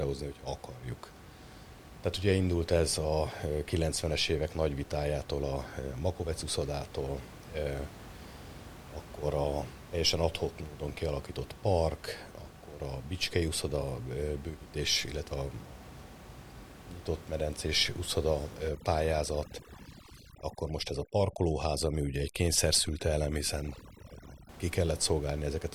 hogy akarjuk. Tehát ugye indult ez a 90-es évek nagy vitájától, a Makovec uszadától, akkor a teljesen adhok módon kialakított park, akkor a Bicskei úszoda bővítés, illetve a, a nyitott medencés úszoda pályázat, akkor most ez a parkolóház, ami ugye egy szült elem, hiszen ki kellett szolgálni ezeket